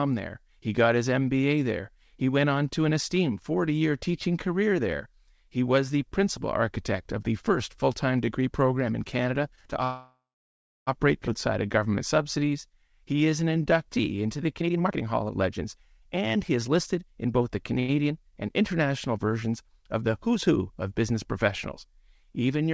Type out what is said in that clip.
there, he got his MBA there, he went on to an esteemed 40 year teaching career there he was the principal architect of the first full time degree program in Canada to operate outside of government subsidies. He is an inductee into the Canadian Marketing Hall of Legends, and he is listed in both the Canadian and international versions of the Who's Who of Business Professionals. Even